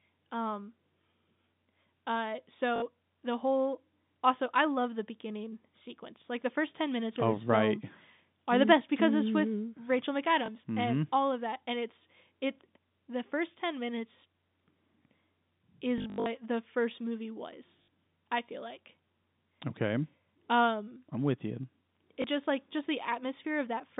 um, uh, so the whole. Also, I love the beginning sequence. Like the first ten minutes of oh, this right. film are the best because it's with mm-hmm. Rachel McAdams mm-hmm. and all of that, and it's it. The first ten minutes is what the first movie was I feel like. Okay. Um I'm with you. It just like just the atmosphere of that